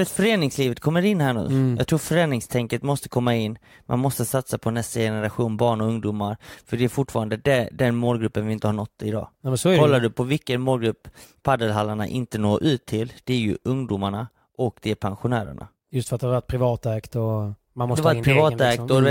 vet föreningslivet kommer in här nu. Mm. Jag tror föreningstänket måste komma in. Man måste satsa på nästa generation barn och ungdomar. För det är fortfarande det, den målgruppen vi inte har nått idag. Nej, Kollar du på vilken målgrupp paddelhallarna inte når ut till, det är ju ungdomarna och det är pensionärerna. Just för att det har varit privatägt och... Man måste det var ha ett privatägt liksom. och du mm.